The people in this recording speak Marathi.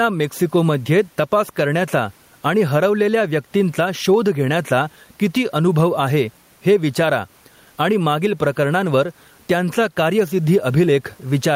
मेक्सिकोमध्ये तपास करण्याचा आणि हरवलेल्या व्यक्तींचा शोध घेण्याचा किती अनुभव आहे हे विचारा आणि मागील प्रकरणांवर त्यांचा कार्यसिद्धी अभिलेख विचारा.